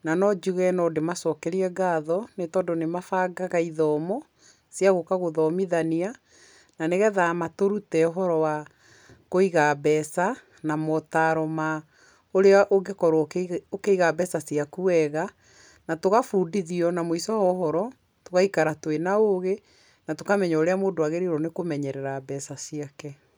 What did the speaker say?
na no njuge no ndĩmacokerie ngatho, nĩ tondũ nĩ mabangaga ithomo cia gũka gũthomithania na nĩgetha matũrute ũhoro wa kũiga mbeca na motaaro ma ũrĩa ũngĩkorwo ũkĩiga mbeca ciaku wega, na tũgabundithio na mũico wa ũhoro tũgaikara twĩ na ũgĩ na tũkamenya ũrĩa mũndũ agĩrĩirwo nĩ kũmenyerera mbeca ciake.